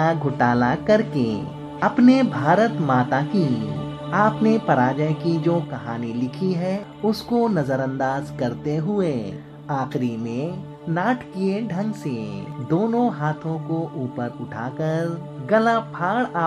का घोटाला करके अपने भारत माता की आपने पराजय की जो कहानी लिखी है उसको नज़रअंदाज करते हुए आखिरी में नाटकीय ढंग से दोनों हाथों को ऊपर उठाकर गला फाड़